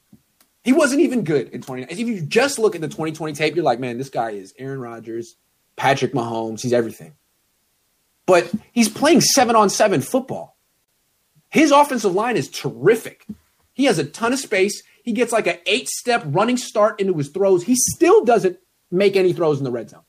He wasn't even good in 2019. If you just look at the 2020 tape, you're like, man, this guy is Aaron Rodgers, Patrick Mahomes. He's everything. But he's playing seven on seven football. His offensive line is terrific. He has a ton of space. He gets like an eight step running start into his throws. He still doesn't make any throws in the red zone.